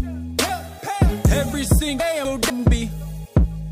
Every single day I'm be.